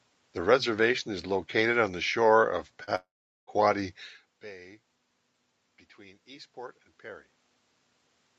The reservation is located on the shore of Passamaquoddy Bay between Eastport and Perry.